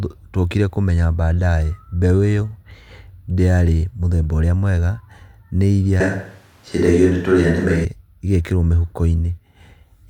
tuokire kũmenya baadaye mbeũ ĩyo ndĩarĩ mũthemba ũrĩa mwega, nĩ iria ciendagio nĩ tũrĩa nĩme ĩgekĩrwo mĩhuko-inĩ